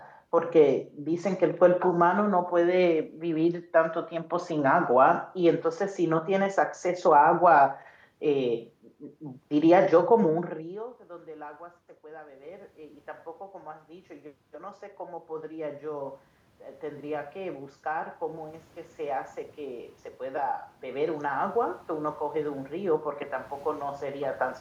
porque dicen que el cuerpo humano no puede vivir tanto tiempo sin agua, y entonces si no tienes acceso a agua, eh, diría yo como un río donde el agua se pueda beber, eh, y tampoco como has dicho, yo yo no sé cómo podría yo eh, tendría que buscar cómo es que se hace que se pueda beber una agua que uno coge de un río, porque tampoco no sería tan